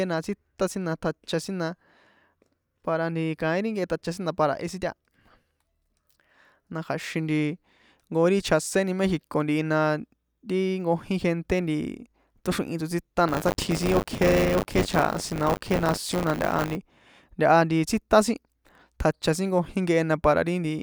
na tsítan sin na tjacha sin na para nti kaín ri nkehe tjacha sin na para jehe sin taha na kja̱xin nti nkojin ri chjaséni méxico ntihi na ri nkojin gente tóxrihi̱n tsotsíta na sátji sin ókje chjasin na ókje nación na ntaha nti ntaha nti tsítan sin tjacha sin nkojin nkehe na para ri nti.